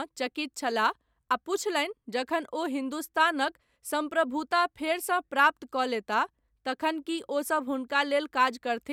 चकित छलाह आ पूछलनि जखन ओ हिन्दुस्तानक सम्प्रभुता फेरसँ प्राप्त कऽ लेताह तखन कि ओसभ हुनका लेल काज करथिन।